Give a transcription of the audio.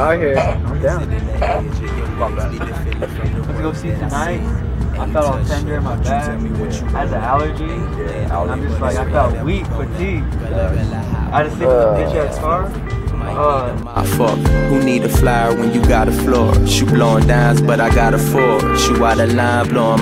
out here, I'm down. Let's go see tonight. I felt all tender in my back. I had an allergy. Yeah, I'm just like, I felt weak, fatigued. I just sit in the uh, bitch ass car. My fuck. Who need a flyer when you got a floor? Shoot blowing dimes, but I got a four. Shoot out a line, blowing